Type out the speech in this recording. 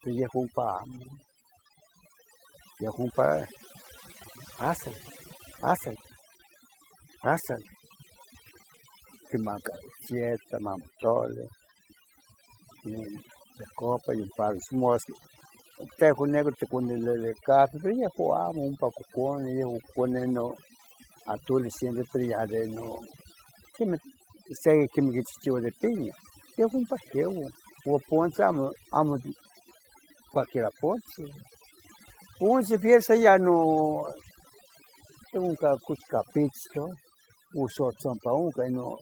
pero yeh ompa amo, yeh ompa, pasale, pasale, pasale quimacah sito mamotole ihcon ompa yompavitz mustla. Tehuan nepa ticonenele catl, pero yeuan amo, ompa coconih, yehuan conih no atuli siempre ya de non que se quichihchiuah de piña yeh ompa queo o ponche amo, amo cualquiera ponche, ponche pia sa ya no mati oncan cox capixtlu cuxo tsompa oncan inon